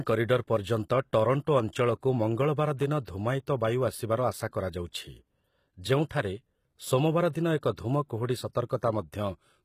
corridor ପର୍ଯ୍ୟନ୍ତ Toronto ଅଞ୍ଚଳକୁ ମଙ୍ଗଳବାର ଦିନ ଧୂମାୟିତ ବାୟୁ ଆସିବାର ଆଶା କରାଯାଉଛି, ଯେଉଁଠାରେ ସୋମବାର ଦିନ ଏକ ଧୂମକୁହୁଡି ସତର୍କତା ମଧ୍ୟ